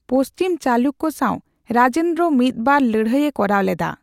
ᱯᱚᱪᱷᱤᱢ ᱪᱟᱞᱩᱠᱠᱚ ᱥᱟᱣ ᱨᱟᱡᱮᱱᱫᱨᱚ ᱢᱤᱫ ᱵᱟᱨ ᱞᱟᱹᱲᱦᱟᱹᱭᱮ ᱠᱚᱨᱟᱣ ᱞᱮᱫᱟ ᱾